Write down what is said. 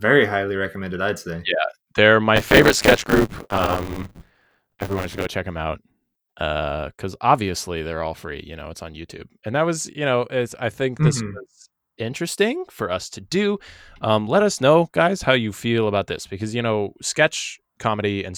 Very highly recommended, I'd say. Yeah, they're my favorite sketch group. Um, everyone should go check them out. Uh, because obviously they're all free. You know, it's on YouTube, and that was you know, it's I think this mm-hmm. was interesting for us to do. Um, let us know, guys, how you feel about this because you know, sketch comedy and